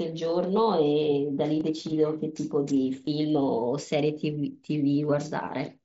il giorno e da lì decido che tipo di film o serie TV guardare.